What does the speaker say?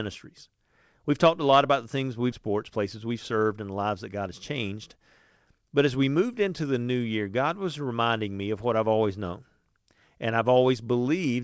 ministries. We've talked a lot about the things we've Sports, places we've served, and the lives that God has changed. But as we moved into the new year, God was reminding me of what I've always known. And I've always believed